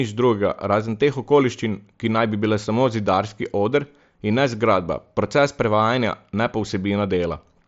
nič drugega razen teh okoliščin, ki naj bi bile samo zidarski oder, in ne zgradba, proces prevajanja, ne pa vsebina dela.